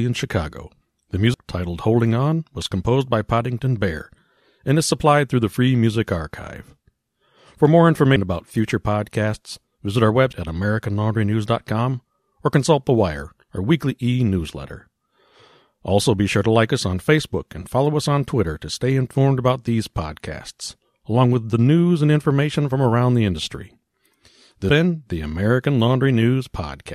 in Chicago. The music, titled Holding On, was composed by Poddington Bear and is supplied through the Free Music Archive. For more information about future podcasts, Visit our website at AmericanLaundryNews.com or consult The Wire, our weekly e newsletter. Also, be sure to like us on Facebook and follow us on Twitter to stay informed about these podcasts, along with the news and information from around the industry. This been the American Laundry News Podcast.